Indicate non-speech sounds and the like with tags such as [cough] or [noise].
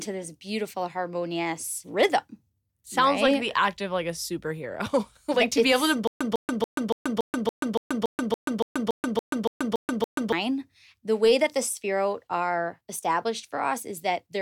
into this beautiful, harmonious rhythm. Sounds right? like the act of like a superhero. [laughs] like to be able to line. The way that the Sphero are established for us is that